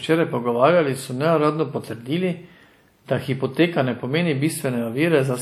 včeraj pogovarjali, so neuradno potrdili, da hipoteka ne pomeni bistvene ovire za